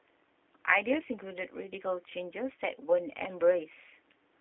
ideas included radical changes that weren't embraced